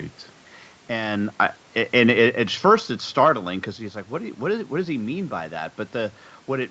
And I, and it, at first it's startling because he's like, what, do you, what, is, what does he mean by that? But the what it